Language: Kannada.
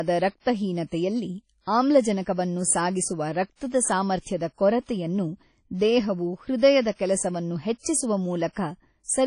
ರಕ್ತಹೀನತೆಯಲ್ಲಿ, ಆಮ್ಲಜನಕವನ್ನು ಸಾಗಿಸುವ ರಕ್ತದ ಸಾಮರ್ಥ್ಯದ ಕೊರತೆಯನ್ನು ದೇಹವು ಹೃದಯದ ಕೆಲಸವನ್ನು ಹೆಚ್ಚಿಸುವ ಮೂಲಕ